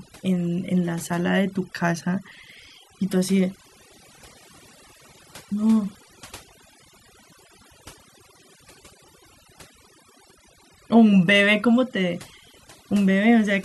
en, en la sala de tu casa y tú así de, no, o un bebé como te un bebé, o sea,